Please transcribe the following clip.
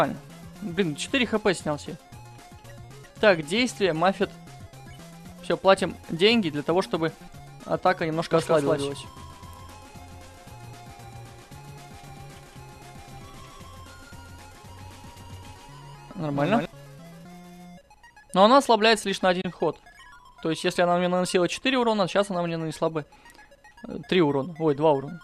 Блин, 4 хп снялся. Так, действие, мафет. Все, платим деньги для того, чтобы атака немножко ослабилась. Нормально. Но она ослабляется лишь на один ход. То есть, если она мне наносила 4 урона, сейчас она мне нанесла бы 3 э, урона. Ой, 2 урона.